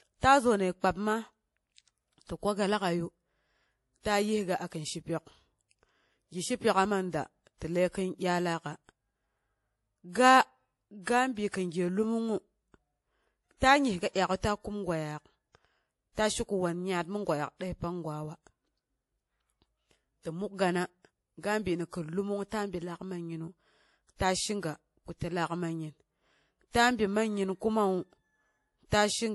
Ta zoonəi kpab ma ti kwaga lag'aiyu, ta yisga a kin shepyoa, gishe pyok'a man da ti ləi kin dyaalaak'a. Ga gabi kin gye lo mungngu, ta yisga dyaaku'u ta kum goiyaak, ta she kowa, yaat mi goiyaak dəi pangwana tɨ mukgana. Ga bi ni kin lomongngu ta bu laak man ginu ta shega ko tɨlaak mangin. Ta bi mangin kumawu, ta shega